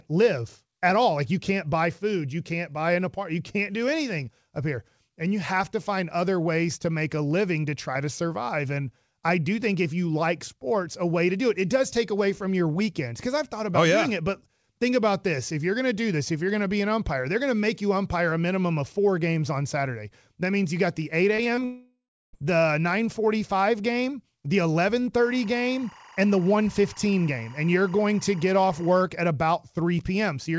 live at all. Like you can't buy food, you can't buy an apartment, you can't do anything up here. And you have to find other ways to make a living to try to survive. And I do think if you like sports, a way to do it. It does take away from your weekends because I've thought about oh, yeah. doing it, but think about this. If you're going to do this, if you're going to be an umpire, they're going to make you umpire a minimum of four games on Saturday. That means you got the 8 a.m. the 9:45 game, the 11:30 game, and the 115 game. And you're going to get off work at about 3 p.m. So you're